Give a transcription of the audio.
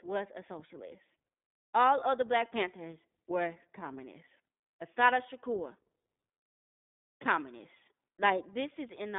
was a socialist. All of the Black Panthers were communists. Assata Shakur, communists. Like this is in